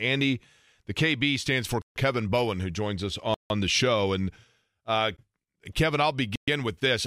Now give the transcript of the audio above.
Andy. The KB stands for Kevin Bowen, who joins us on the show. And uh, Kevin, I'll begin with this.